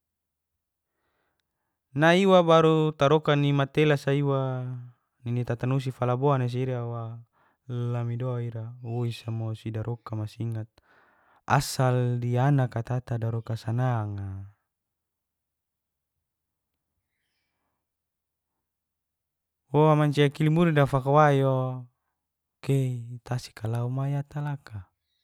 Nai iwa baru taroka ni matelas iwa nini tatanusi falabona si ira lamido woisa mo si daroka masingat. Asal di anaka tata daroka sananga. wo mancia kilimuri dafakawaio keh tasika lau mayat laka.